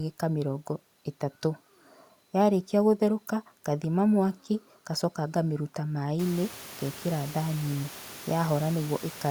ndagĩka mĩrongo ĩtatũ. Yarĩkia gũtherũka, ngathima mwaki, ngacoka ngamĩruta maĩ-inĩ ngekĩra thani-inĩ, yahora nĩguo